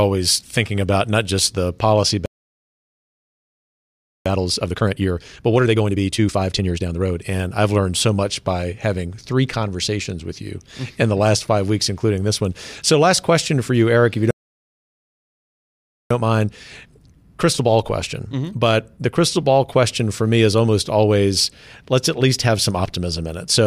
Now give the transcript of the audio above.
always thinking about not just the policy battles of the current year, but what are they going to be two, five, ten years down the road? And I've learned so much by having three conversations with you mm. in the last five weeks, including this one. So, last question for you, Erik, if you don't mind crystal ball question. Mm-hmm. But the crystal ball question for me is almost always let's at least have some optimism in it. So,